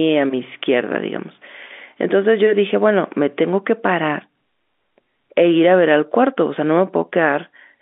a mi izquierda, digamos. Entonces yo dije, bueno, me tengo que parar e ir a ver al cuarto. O sea, no me puedo quedar